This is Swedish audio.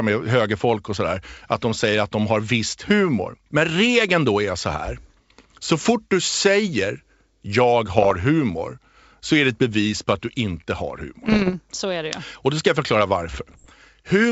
med högerfolk och sådär. Att de säger att de har visst humor. Men regeln då är så här. Så fort du säger jag har humor så är det ett bevis på att du inte har humor. Mm, så är det ju. Och då ska jag förklara varför. Humor